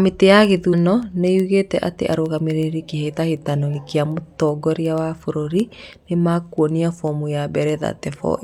Kamĩtĩ ya gĩthurano nĩyugĩte atĩ arũgamĩrĩri wa kĩhĩtahĩtano kĩa mũtongoria wa bũrũri nĩmekwonia fomu ya mbere 34A